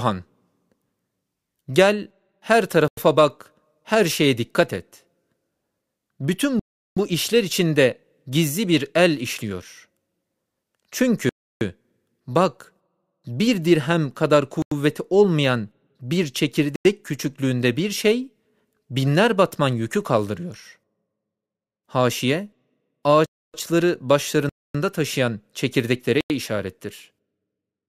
bürhan. Gel her tarafa bak, her şeye dikkat et. Bütün bu işler içinde gizli bir el işliyor. Çünkü bak bir dirhem kadar kuvveti olmayan bir çekirdek küçüklüğünde bir şey binler batman yükü kaldırıyor. Haşiye ağaçları başlarında taşıyan çekirdeklere işarettir.